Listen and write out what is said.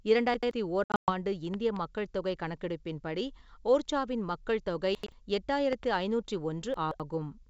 இரண்டாயிரத்து ஓராம் ஆண்டு இந்திய மக்கள் தொகை கணக்கெடுப்பின்படி, ஓர்ச்சாவின் மக்கள் தொகை எட்டாயிரத்து ஐநூற்று ஒன்று ஆகும்.